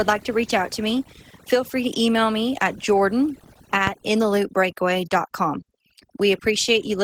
would like to reach out to me, feel free to email me at jordan at intheloopbreakaway.com. We appreciate you